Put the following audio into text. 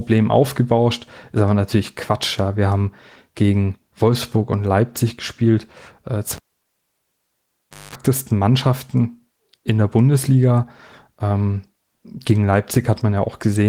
aufgebauscht. Ist aber natürlich Quatsch. Ja. Wir haben gegen Wolfsburg und Leipzig gespielt, äh, zwei kompaktesten Mannschaften in der Bundesliga. Ähm, gegen Leipzig hat man ja auch gesehen,